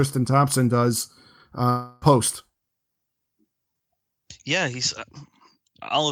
Tristan Thompson does uh, post. Yeah, he's. Uh, I'll